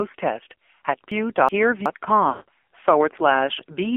post test at peerview.com forward slash